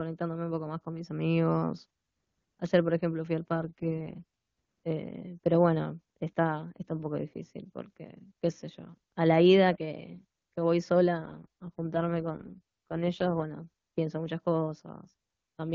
reconectándome un poco más con mis amigos. Ayer, por ejemplo, fui al parque, eh, pero bueno, está, está un poco difícil porque, qué sé yo, a la ida que, que voy sola a juntarme con, con ellos, bueno, pienso muchas cosas. También